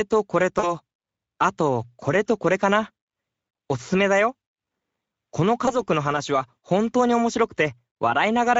とこれと、あとこれとこれかな。おすすめだよ。この家族の話は本当に面白くて笑いながら